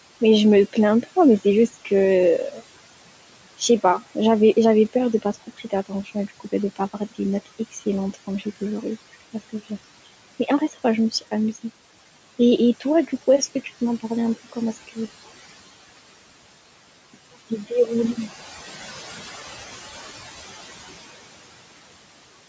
mais je me plains pas, mais c'est juste que Je sais pas, j'avais j'avais peur de pas trop prêter attention et du coup ben, de pas avoir des notes excellentes comme j'ai toujours eu. Je sais pas ce que je veux dire. Mais en vrai, ça va, je me suis amusée. Et, et toi, du coup, est-ce que tu peux m'en parler un peu comment est-ce que ça s'est déroulé?